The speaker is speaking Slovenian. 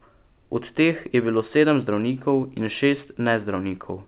Od teh je bilo sedem zdravnikov in šest nezdravnikov.